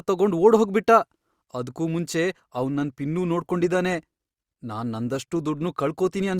ತಗೊಂಡ್ ಓಡ್ಹೋಗ್ಬಿಟ್ಟ! ಅದ್ಕೂ ಮುಂಚೆ ಅವ್ನ್ ನನ್ ಪಿನ್ನೂ ನೋಡ್ಕೊಂಡಿದಾನೆ. ನಾನ್ ನಂದಷ್ಟೂ ದುಡ್ನೂ ಕಳ್ಕೊತೀನಿ